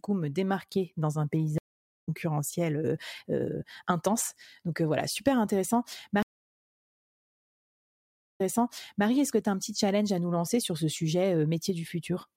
coup me démarquer dans un paysage concurrentiel euh, euh, intense. Donc voilà, super intéressant. Marie, est-ce que tu as un petit challenge à nous lancer sur ce sujet métier du futur